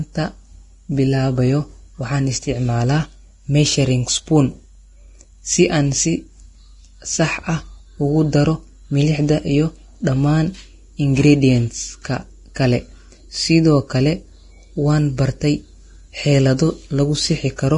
bilaabayo, waxaan isticmaalaa measuring spoon si aan si sax ah ugu daro milixda iyo dhamaan ingredients-ka kale. Sidoo kale, waan bartay xeelado lagu sixi karo